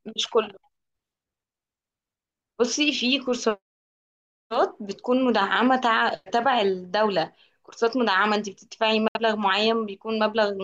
مش كله بصي في كورسات كورسات بتكون مدعمة تع- تبع الدولة كورسات مدعمة انت بتدفعي مبلغ معين بيكون مبلغ